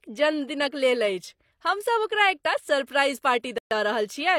जन्मदिनक लेल अछि। हम सभ ओकरा एकटा सरप्राइज पार्टी दऽ रहल छियै।